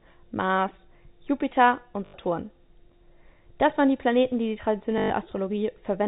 Mars, Jupiter und Saturn. Das waren die Planeten, die die traditionelle Astrologie verwendet